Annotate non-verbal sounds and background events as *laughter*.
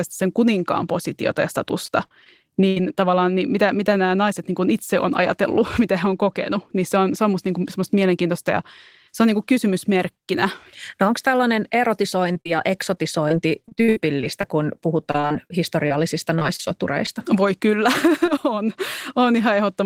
sen kuninkaan positiota ja statusta niin tavallaan niin mitä, mitä nämä naiset niin kuin itse on ajatellut, *laughs* mitä he on kokenut, niin se on, se on musta niin kuin, semmoista mielenkiintoista ja se on niin kuin kysymysmerkkinä. No onko tällainen erotisointi ja eksotisointi tyypillistä, kun puhutaan historiallisista naissotureista? Voi kyllä, *laughs* on. On ihan